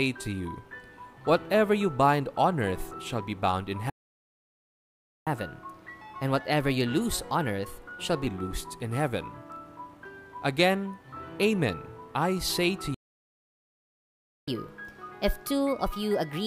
to you, whatever you bind on earth shall be bound in heaven, and whatever you loose on earth shall be loosed in heaven. Again, Amen, I say to you, if two of you agree